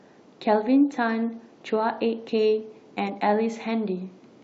Kelvin Tan Chua Ek Kay and Ellice Handy